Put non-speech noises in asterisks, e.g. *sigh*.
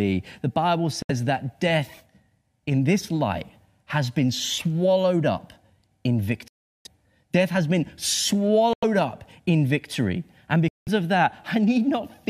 be. The Bible says that death in this light has been swallowed up in victory. Death has been swallowed up in victory. And because of that, *laughs* I need not